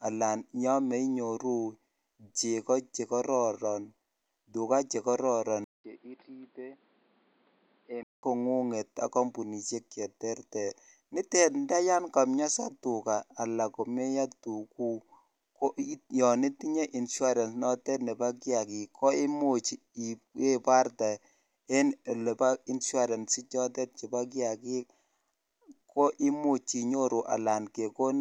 alan yan menyoru cheko chekororon , tugaa chekororon cheiribe en kongunget ak kabunishej cheterter nite indayan komweso alan komeyo tugug yon itinye insurance notet nebo kiyakik ko imuch inmbaibarte en olebo insurance inotet chobo kiyakik ko imuch inyoru sla kekonin